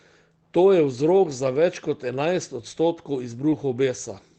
To je vzrok za več kot enajst odstotkov izbruhov besa.